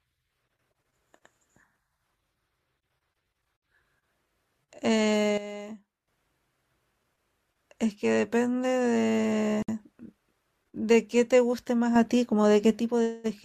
Eh, es que depende de, de qué te guste más a ti, como de qué tipo de